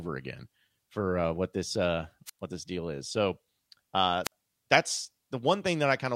over again for uh, what this uh, what this deal is. So uh, that's the one thing that I kind